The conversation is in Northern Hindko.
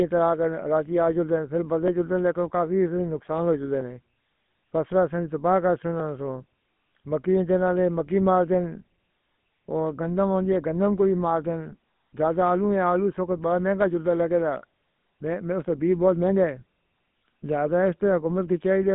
دے لئی راتی آ جاندے نیں۔ پھر بدلے لے کے کافی نقصان ہُندے نیں۔ فصلاں تباہ کر دتیاں۔ مکئی لگان والے مکئی مار دے نیں تے گہیوں نوں وی مار دے نیں۔ زیادہ آلو۔ آلو بڑا مہنگا لگ رہیا ہے۔ اُسنوں وی بہت مہنگا زیادہ ہے۔ سرکار دی چاہیے